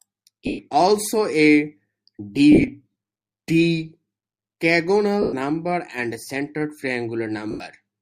is also a dodecagonal number and a centered triangular number.